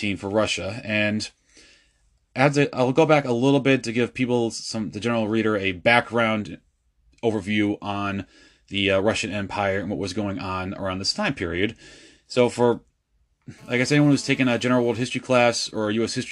for Russia. And as a, I'll go back a little bit to give people some the general reader a background overview on the uh, Russian Empire and what was going on around this time period. So for I guess anyone who's taken a general world history class or a U.S. history